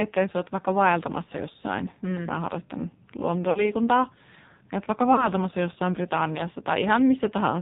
että jos oot vaikka vaeltamassa jossain, mm. kun mä harrastan luontoliikuntaa, ja niin oot vaikka vaeltamassa jossain Britanniassa tai ihan missä tahansa,